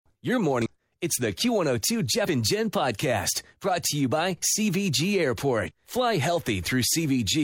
Your morning It's the Q102 Jeff and Jen podcast brought to you by CVG Airport. Fly healthy through CVG.